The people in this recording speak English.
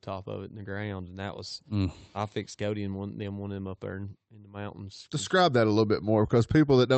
top of it in the ground and that was mm. i fixed cody and one them one of them up there in, in, the mountains describe that a little bit more because people that